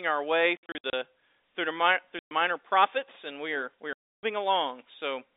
our way through the through the, through minor prophets, and we are we are moving along. So,